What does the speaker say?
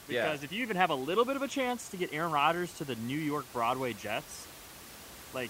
Because yeah. if you even have a little bit of a chance to get Aaron Rodgers to the New York Broadway Jets, like,